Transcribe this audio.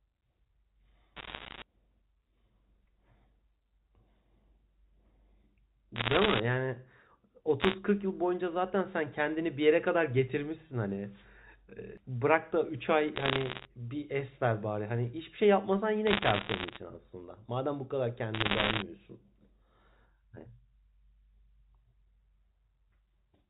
Değil mi? Yani 30-40 yıl boyunca zaten sen kendini bir yere kadar getirmişsin hani. Eee, bırak da 3 ay hani bir es ver bari. Hani hiçbir şey yapmasan yine kâr senin için aslında. Madem bu kadar kendini beğenmiyorsun.